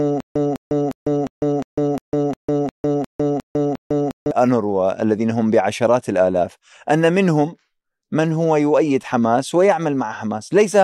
الأنروا الذين هم بعشرات الآلاف أن منهم من هو يؤيد حماس ويعمل مع حماس ليس